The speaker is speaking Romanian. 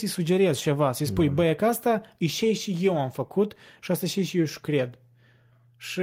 să-i sugerezi ceva, să-i spui, da. băi, că asta e ce și eu am făcut și asta și și eu și cred. Și